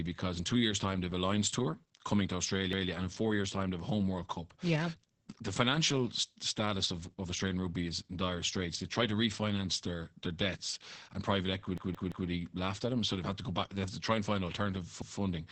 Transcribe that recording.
because in two years' time they have a Lions tour coming to Australia, and in four years' time they have a home World Cup. Yeah the financial status of, of Australian rugby is in dire straits. They tried to refinance their, their debts, and private equity laughed at them, so they've had to go back. They have to try and find alternative funding.